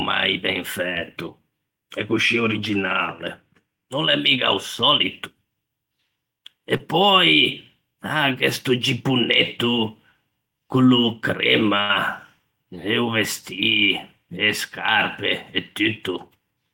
mai ben fæto, e coscì originale, no l'é miga o sòlito. E pöi anche sto gippponetto colô cremma, e o vestî e e scarpe e tutto...".